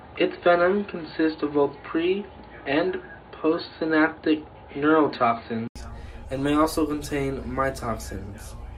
Its venom consists of both pre- and postsynaptic neurotoxins, and may also contain myotoxins.